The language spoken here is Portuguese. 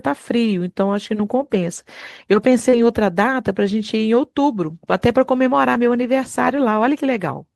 tá frio, então acho que não compensa. Eu pensei em outra data para a gente ir em outubro, até para comemorar meu aniversário lá. Olha que legal.